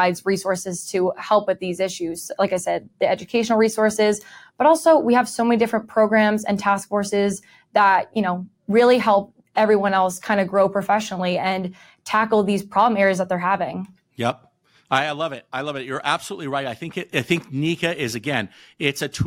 resources to help with these issues. Like I said, the educational resources, but also we have so many different programs and task forces that, you know, really help everyone else kind of grow professionally and tackle these problem areas that they're having. Yep. I, I love it. I love it. You're absolutely right. I think it, I think NECA is again. It's a